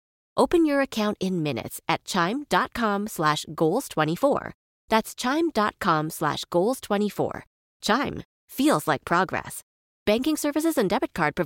Open your account in minutes at chime.com slash goals24. That's chime.com slash goals24. Chime feels like progress. Banking services and debit card